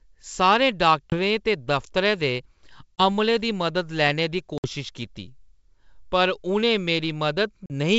सारे डाक्टरें ते दफतरै दे अमले दी मदद लैने दी कोशश कीती। पर उʼनें मेरी मदद नेईं